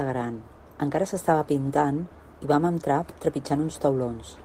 de gran; encara s'estava pintant, i vam entrar trepitjant uns taulons.